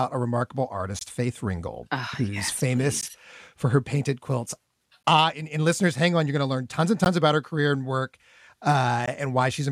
a remarkable artist, Faith Ringgold, oh, who's yes, famous please. for her painted quilts. Uh, and, and listeners, hang on, you're going to learn tons and tons about her career and work uh, and why she's